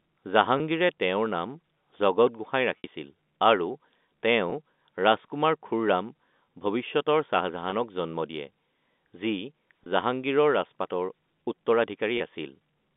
জাহাংগিৰে তেওঁৰ নাম জগত গোসাই ৰাখিছিল, আৰু তেওঁ ৰাজকুমাৰ খুৰ্ৰাম, ভৱিষ্যতৰ শ্বাহজাহানক জন্ম দিয়ে, যি জাহাংগীৰৰ ৰাজপাটৰ উত্তৰাধিকাৰী আছিল।